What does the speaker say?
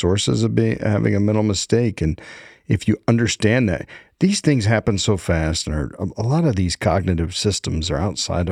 sources of being, having a mental mistake and if you understand that these things happen so fast and are, a lot of these cognitive systems are outside